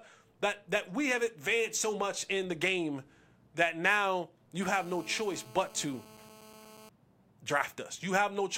that that we have advanced so much in the game that now you have no choice but to draft us. You have no